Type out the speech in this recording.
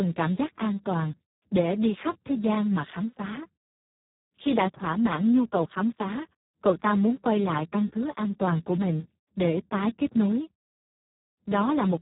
cần cảm giác an toàn để đi khắp thế gian mà khám phá. Khi đã thỏa mãn nhu cầu khám phá, cậu ta muốn quay lại căn cứ an toàn của mình để tái kết nối. Đó là một